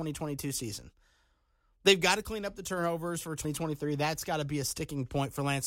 2022 season. They've got to clean up the turnovers for 2023. That's got to be a sticking point for Lance